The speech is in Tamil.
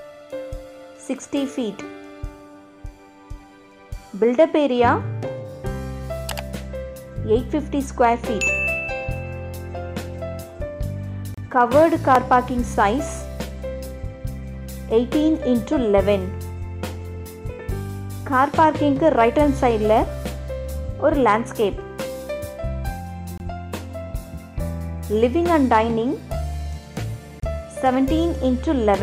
sixty feet built up area eight fifty square feet covered car parking size 18 into 11 car பார்க்கிங்க்கு ரைட் ஹேண்ட் சைடில் ஒரு landscape living and dining seventeen into